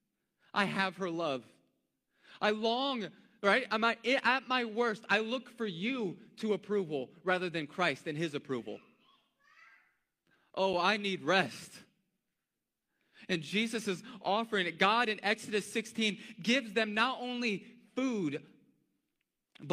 I have her love. I long, right? Am I, at my worst, I look for you to approval rather than Christ and his approval. Oh, I need rest. And Jesus is offering it. God in Exodus 16 gives them not only food,